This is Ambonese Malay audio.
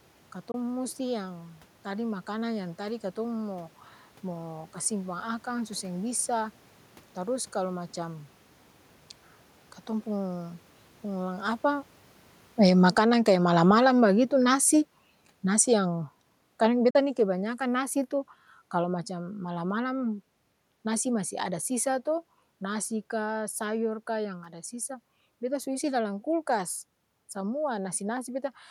Katong musti yang tadi makanang yang tadi katong mo mo-kas simpang akang su seng bisa, tarus kalo macam katong pung pung-apa? makanang kaya malam bagitu nasi, nasi yang kan beta ni kebanyakan nasi tu, kalo macam malam-malam, nasi masi ada sisa to nasi kaa, sayor kaa, yang ada sisa beta su isi dalang kulkas samua nasi-nasi beta